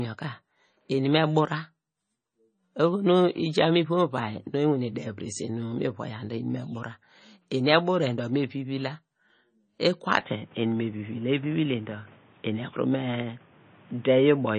yor ka eni me bur`a, oho nu ija mu ivom uvia nu ewane de virese mi vowo ya dor eni me bura eni ebur` dor me vivil la ikwate nu eni me vivil la, evivile dor eru ekuru me deyi buyor